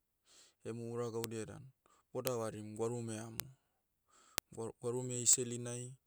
Emu ura gaudia dan, bodavarim gwarume amo. Gwaru- gwarume iselinai,